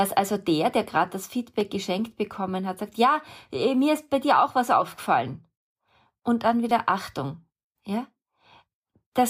dass also der, der gerade das Feedback geschenkt bekommen hat, sagt, ja, eh, mir ist bei dir auch was aufgefallen und dann wieder Achtung. Ja? Das